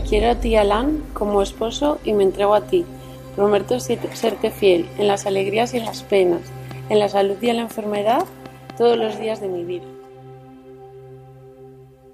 quiero a ti, Alan, como esposo y me entrego a ti. Prometo serte fiel en las alegrías y en las penas, en la salud y en la enfermedad, todos los días de mi vida.